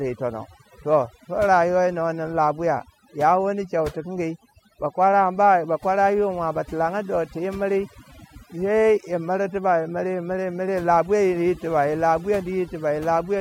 yitono. Toh. to rayuwa noi niwui labuya. Ya wani chei tikingi, ba kwaranba, bakwara yo. ma ba tilanga du yi timiri sai yi miri tiba. yi miri yi miri miri laibuyandi yir tiba laibuyandi yir tiba laibuyadi